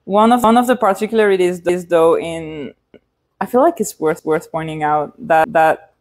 one of the particularities, though, in I feel like it's worth pointing out that